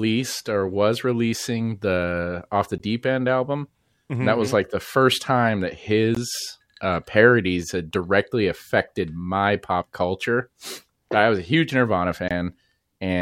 released or was releasing the Off the Deep End album. Mm-hmm. That was mm-hmm. like the first time that his uh, parodies had directly affected my pop culture. I was a huge Nirvana fan,